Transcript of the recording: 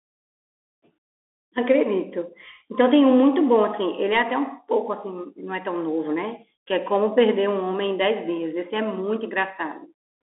Acredito. Então tem um muito bom, assim. Ele é até um pouco, assim, não é tão novo, né? Que é Como Perder um Homem em 10 Dias. Esse é muito engraçado.